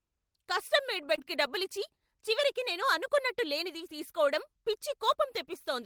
Custom made బెడ్కి డబ్బులిచ్చి, చివరికి నేను అనుకున్నట్టు లేనిది తీసుకోవడం పిచ్చి కోపం తెప్పిస్తోంది.